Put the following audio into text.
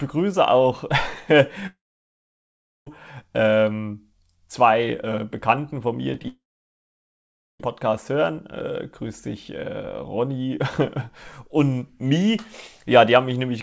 begrüße auch, ähm, zwei äh, Bekannten von mir, die Podcast hören. Äh, grüß dich, äh, Ronny und Mi. Ja, die haben mich nämlich